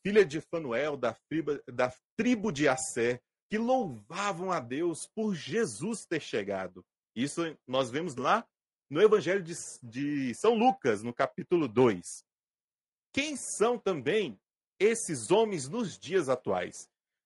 filha de Fanuel, da, friba, da tribo de Assé, que louvavam a Deus por Jesus ter chegado. Isso nós vemos lá no Evangelho de, de São Lucas, no capítulo 2. Quem são também esses homens nos dias atuais?